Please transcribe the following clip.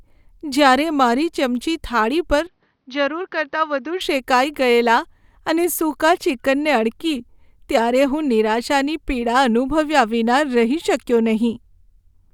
જ્યારે મારી ચમચી થાળી પર જરૂર કરતાં વધુ શેકાઈ ગયેલા અને સૂકા ચિકનને અડકી ત્યારે હું નિરાશાની પીડા અનુભવ્યા વિના રહી શક્યો નહીં.